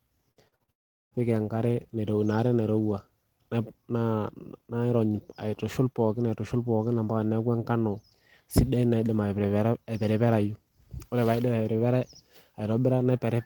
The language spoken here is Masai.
paakapik inaare nairowua aitushul pookin ompaka neeku enkano sidai naidim eperiperayu ore paidip aperipera aitobira naiperiper